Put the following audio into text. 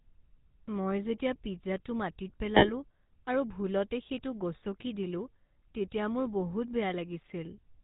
মই যেতিয়া পিজ্জাটো মাটিত পেলালোঁ আৰু ভুলতে সেইটো গছকি দিলো তেতিয়া মোৰ বহুত বেয়া লাগিছিল।